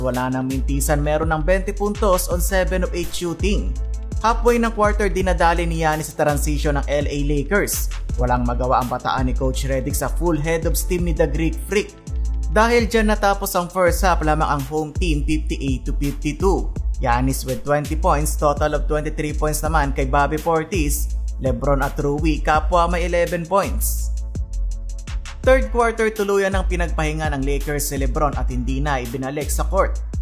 wala nang mintisan meron ng 20 puntos on 7 of 8 shooting. Halfway ng quarter dinadali ni Yanis sa transition ng LA Lakers. Walang magawa ang bataan ni Coach Redick sa full head of steam ni The Greek Freak. Dahil dyan natapos ang first half lamang ang home team 58 to 52. Yanis with 20 points, total of 23 points naman kay Bobby Portis, Lebron at Rui kapwa may 11 points. Third quarter tuluyan ang pinagpahinga ng Lakers si Lebron at hindi na ibinalik sa court.